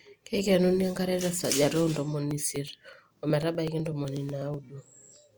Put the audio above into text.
keikenuni enkare tesajata oo ntomoni isiet ometbaiki ntomoni naaudo